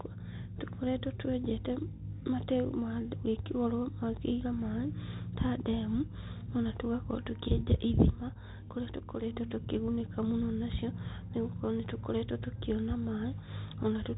tũkoretwo twenjete mateu magũkorwo makĩiga maaĩ ta ndemu, ona tũgakorwo tũkĩenja ithima, kũrĩa tũkoretwo tũkĩgunĩka mũno nacio, nĩgũkorwo nĩtũkoretwo tũkĩona maaĩ, ona